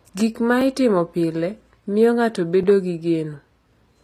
Gik ma itimo pile miyo ng’ato bedo gi geno,